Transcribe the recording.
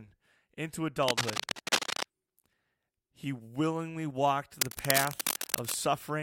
into adulthood. He willingly walked the path of suffering